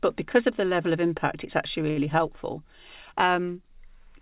But because of the level of impact, it's actually really helpful. Um,